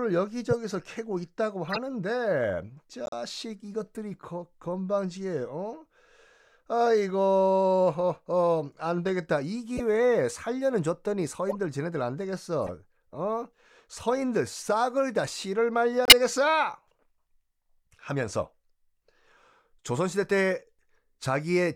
여기저기서 캐고 있다고 하는데 자식 이것들이 거, 건방지게 어? 아이고 어, 어, 안 되겠다. 이 기회에 살려는 줬더니 서인들 쟤네들 안 되겠어. 어? 서인들 싹을 다 씨를 말려야 되겠어! 하면서 조선시대 때 자기의